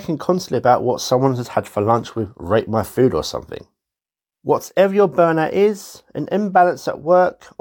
checking constantly about what someone has had for lunch with Rate My Food or something. Whatever your burnout is, an imbalance at work